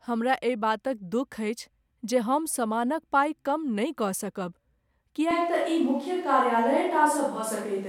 हमरा एहि बातक दुख अछि जे हम सामानक पाइ कम नहि कऽ सकब किएक तँ ई मुख्य कार्यालयेटा सँ भऽ सकैत